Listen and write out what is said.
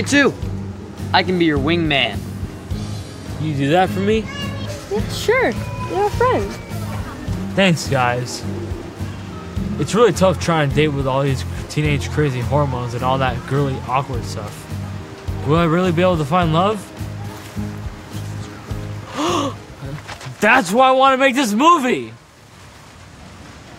too. I can be your wingman. You do that for me? Yeah, sure. You're a friend. Thanks, guys. It's really tough trying to date with all these teenage crazy hormones and all that girly awkward stuff. Will I really be able to find love? That's why I want to make this movie!